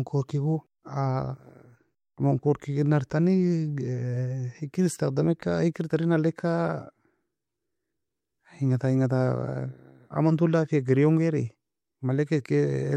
korky goe aman korky nar tani hikir estakhdameka? Hikir tarin aleika? Enga ta enga ta aman toe dafika gerioun gairi, in malka ekae